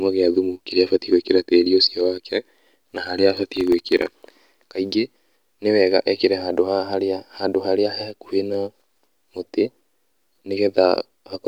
gĩa thumu kĩrĩa abatie gwikĩra tĩri ũcio wake, na harĩa abatie gwĩkĩra. Kaingi, nĩ wega ekĩre handũ haha harĩa, handũ harĩa he hakuhĩ na mũtĩ, nĩgetha hakorwo